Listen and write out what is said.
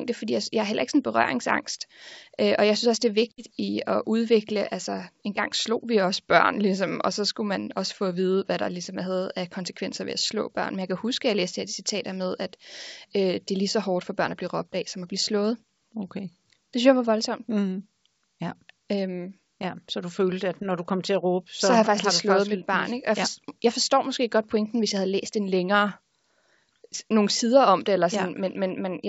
det, fordi jeg, jeg har heller ikke sådan berøringsangst. Øh, og jeg synes også, det er vigtigt i at udvikle, altså en gang slog vi også børn, ligesom, og så skulle man også få at vide, hvad der ligesom havde af konsekvenser ved at slå børn. Men jeg kan huske, at jeg læste her de citater med, at øh, det er lige så hårdt for børn at blive råbt af, som at blive slået. Okay. Det synes jeg var voldsomt. Mm. Ja. Øhm, Ja, så du følte, at når du kom til at råbe, så, så har jeg faktisk har slået mit barn. Ikke? jeg, for, ja. jeg forstår måske godt pointen, hvis jeg havde læst en længere nogle sider om det, eller sådan, ja. men, men, men